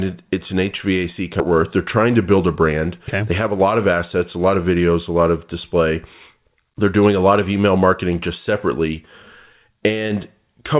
It's an HVAC Worth. They're trying to build a brand. Okay. They have a lot of assets, a lot of videos, a lot of display. They're doing a lot of email marketing just separately. And